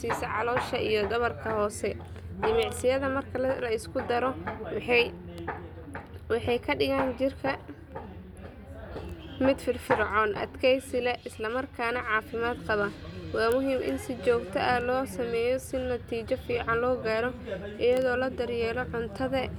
siiya caloosha iyo dhabarka hoose. Jimicsiyadan marka la isku daro waxay ka dhigayaan jirka mid firfircoon, adkaysi leh, isla markaana caafimaad qaba. Waa muhiim in si joogto ah loo sameeyo si natiijo fiican loo gaaro iyadoo la daryeelayo cuntada